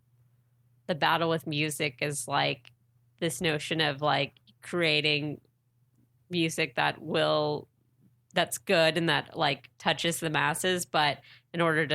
the battle with music is like this notion of like creating music that will that's good and that like touches the masses but in order to